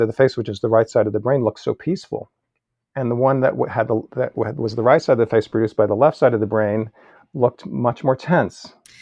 of the face, which is the right side of the brain, looks so peaceful. And the one that, had the, that was the right side of the face produced by the left side of the brain looked much more tense.